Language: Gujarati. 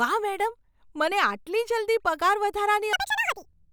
વાહ, મેડમ! મને આટલી જલ્દી પગારવધારાની અપેક્ષા નહોતી!